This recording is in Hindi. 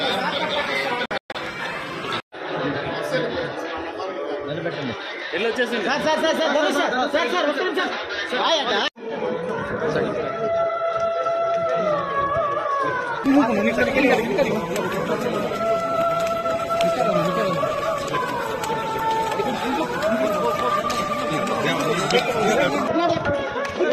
sir sir sir sir sir sir sir sir sir